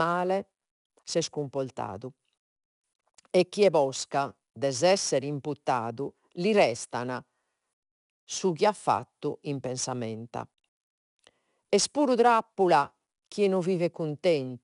male si est cumportadu, e chie posca de si essere imputadu, li restan su chi at fattu in pensamenta. Est puru trappula chie no vivet cuntentu